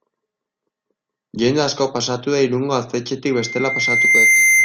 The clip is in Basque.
Jende asko pasatu da Irungo gaztetxetik bestela pasatuko ez zena.